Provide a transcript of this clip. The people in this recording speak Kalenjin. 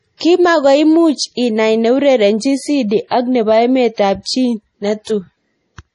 Kimakoi imuch inai neurerenjin Sidi ak nebo emet ab chi netui.